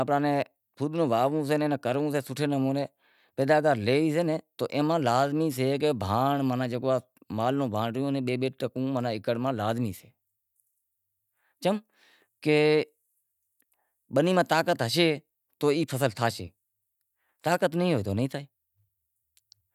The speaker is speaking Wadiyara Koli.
آپاں نیں پھودنو وانہنونڑو سے تو کرنڑو سے سوٹھے نمونے تو ای ماں لازمی سے کہ مال روں بھانڑ بئے بئے ٹرکوں ایکڑ ماں لازمی سے۔ چم کہ بنی ماں طاقت ہوشے تو ای فصل تھیشے، طاقت نیں ہوئے تو نیں تھے،